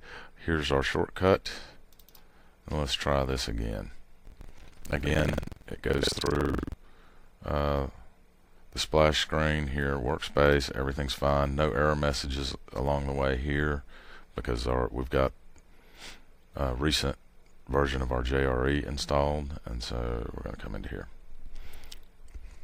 Here's our shortcut. And let's try this again. Again, it goes through uh, the splash screen here, workspace, everything's fine. No error messages along the way here because our, we've got a recent version of our JRE installed. And so we're going to come into here.